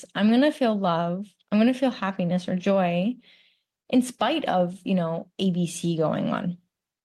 I'm going to feel love. I'm going to feel happiness or joy in spite of, you know, ABC going on.